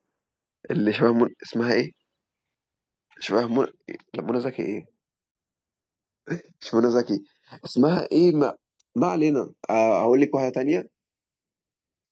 اللي شبه من... اسمها ايه شبه من... لا منى زكي ايه مش منى زكي اسمها ايه ما ما علينا آه هقول لك واحده تانية